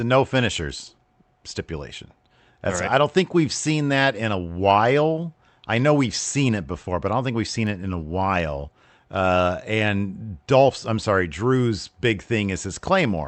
a no finishers stipulation. That's right. I don't think we've seen that in a while. I know we've seen it before, but I don't think we've seen it in a while. Uh, and Dolph's, I'm sorry, Drew's big thing is his claymore.